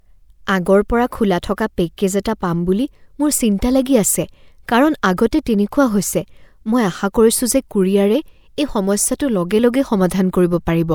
আগৰ পৰা খোলা থকা পেকেজ এটা পাম বুলি মোৰ চিন্তা লাগি আছে কাৰণ আগতে তেনেকুৱা হৈছে, মই আশা কৰিছোঁ যে কুৰিয়াৰে এই সমস্যাটো লগে লগেই সমাধান কৰিব পাৰিব।